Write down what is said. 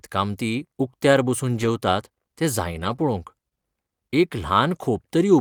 शेतकामती उक्त्यार बसून जेवतात तें जायना पळोवंक. एक ल्हान खोप तरी